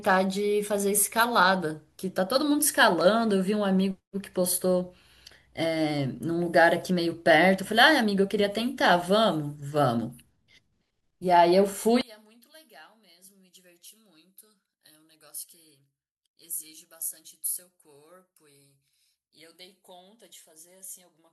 de fazer escalada, que tá todo mundo escalando. Eu vi um amigo que postou, é, num lugar aqui meio perto. Eu falei, ai, amigo, eu queria tentar, vamos? Vamos. E aí eu fui, é muito legal mesmo, me diverti muito. É um negócio que exige bastante do seu corpo e, e eu dei conta de fazer assim alguma